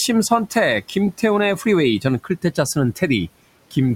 선택, 김태훈의 프리웨이. 저는 클테짜 쓰는 테디,